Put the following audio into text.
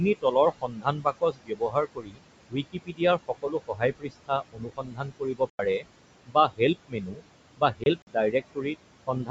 তলৰ সন্ধান বাকচ ব্যৱহাৰ কৰি ৱিকিপিডিয়াৰ সকলো সহায় পৃষ্ঠা অনুসন্ধান কৰিব পাৰে, বা হেল্প মেনু বা হেল্প ডাইৰেকটৰিত সন্ধান